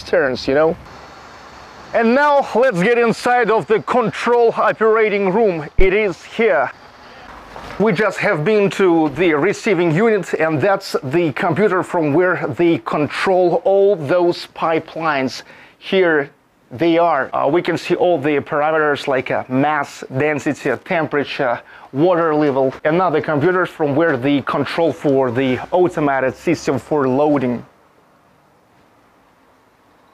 cisterns, you know. And now let's get inside of the control operating room. It is here. We just have been to the receiving unit and that's the computer from where they control all those pipelines. Here they are. Uh, we can see all the parameters like uh, mass, density, uh, temperature, water level, and other computers from where the control for the automated system for loading.